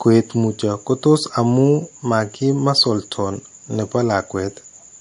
Koet mutyoo ko tos ko amu makiim muscle tone ne po lakweet.